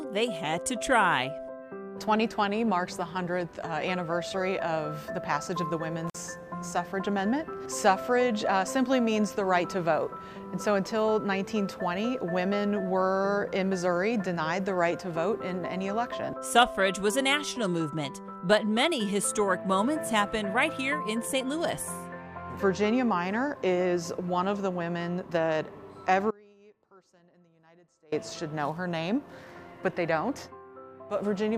they had to try. 2020 marks the 100th uh, anniversary of the passage of the Women's Suffrage Amendment. Suffrage uh, simply means the right to vote. And so until 1920, women were in Missouri denied the right to vote in any election. Suffrage was a national movement, but many historic moments happened right here in St. Louis. Virginia Minor is one of the women that Every States should know her name, but they don't. But Virginia